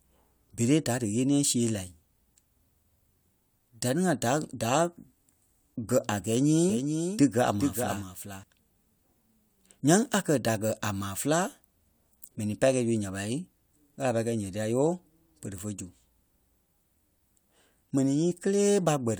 berei da dí ɣeniɛ see la. Da ní ŋai da- da gɛ a gɛɛ nyii dí gɛ́ a maa féla. Nyaŋ a kɛ̀ da gɛ a maa féla, mɛnii pâi kɛ̂i ɓé nya ɓa Ɣâla a pá kɛ̂i nyɛɛ dîa yooo pere fé zu. Mɛnii nyii kelee ɓa gbɛtɛ